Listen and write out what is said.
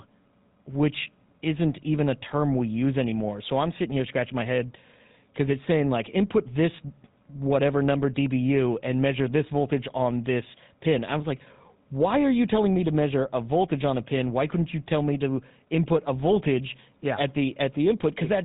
which isn't even a term we use anymore. So I'm sitting here scratching my head because it's saying like input this whatever number dBu and measure this voltage on this pin. I was like, why are you telling me to measure a voltage on a pin? Why couldn't you tell me to input a voltage yeah. at the at the input? Because that